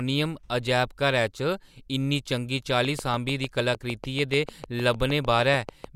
अजैबघरै च इन्नी चंगी चाल्ली सांभी दी कलाकृतियें दे लब्भने बारै